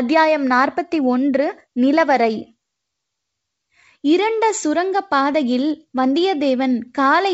அத்தியாயம் நாற்பத்தி ஒன்று நிலவரை இரண்ட சுரங்க பாதையில் வந்தியத்தேவன் காலை